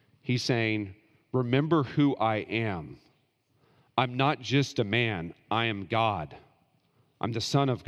He's saying, Remember who I am. I'm not just a man, I am God. I'm the Son of